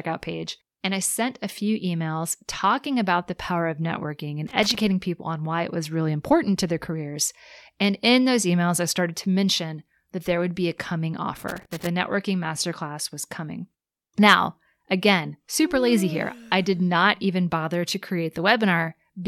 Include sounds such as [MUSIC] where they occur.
checkout page. And I sent a few emails talking about the power of networking and educating people on why it was really important to their careers. And in those emails, I started to mention that there would be a coming offer, that the networking masterclass was coming. Now, Again, super lazy here. [SIGHS] I did not even bother to create the webinar